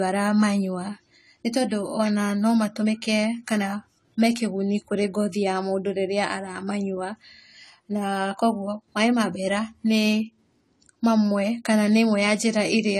aramanyua nĩ tondũ ona no matũmĩke kana mekĩguni kũrĩ ngothi ya mũndũ rĩrĩa aramanyua na kwoguo maĩ ma mbera nĩ mamwe kana nĩ njĩra ĩmwe ĩrĩa